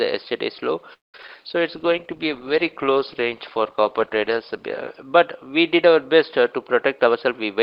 the yesterday's low so it's going to be a very close range for copper traders but we did our best to protect ourselves we